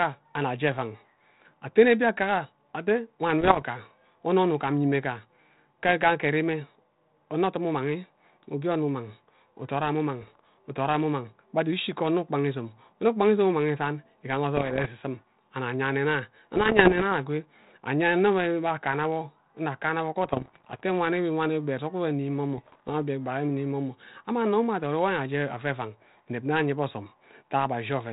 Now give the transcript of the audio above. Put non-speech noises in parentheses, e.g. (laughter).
annu aje evang atene mbiaka annug aje evan afene mbiaka ate wan nyo gam onno onno gham ke ngan ngeri mme onno odum umigi udo are mme umang kpa duduk ishi ke onno ikpanga izom onno ukpan isomm ngaha nwo ozom ire esimi anye anne anye anne akwe anye anno mbeh akana wo nna akana wo ge ozom nte wan ewen wa ekpe (unintelligible) edik nwo nim wo mene wan obie egba nni wo mme anno mbeh adat wo eny aje aje evan anyen bhe azom ntaga abhe ashi oven